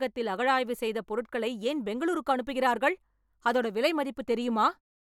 தமிழகத்தில் அகழாய்வு செய்த பொருட்களை ஏன் பெங்களூருக்கு அனுப்புகிறார்கள்? அதோட விலை மதிப்பு தெரியுமா?